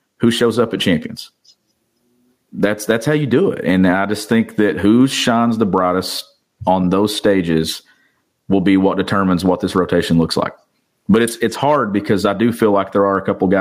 Who shows up at champions? That's that's how you do it. And I just think that who shines the brightest on those stages will be what determines what this rotation looks like. But it's it's hard because I do feel like there are a couple guys